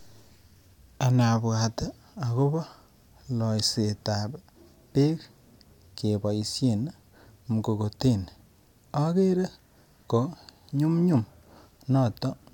Anabwat agobo loisetab Beek keboisien mkokoteni agere ko nyumnyum noton